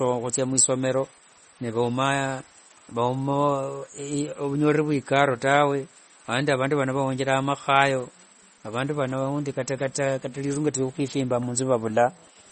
khuthia mwesomero nivauma ovunyoreri vwicaro tawe, aundi vandu vano vawongereranga makhayo, avandu vano kata aundi rirungeti riakhwifimba munzu vavula,